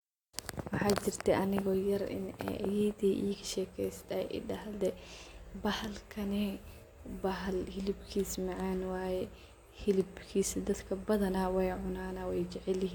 Waxa jirte anigo yaar in ayeeyde igasheyse aay idahde bahalkaney bahaal xilibkiisa macan waye xilibkiisa daaka badhana way cunayan way jicilihiin